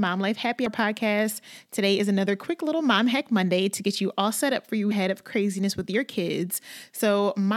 Mom Life Happy podcast. Today is another quick little Mom Hack Monday to get you all set up for your ahead of craziness with your kids. So, my